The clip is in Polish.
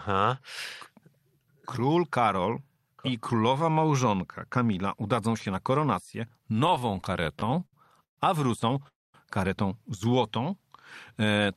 Aha. Król Karol i królowa małżonka Kamila udadzą się na koronację nową karetą, a wrócą karetą złotą, e,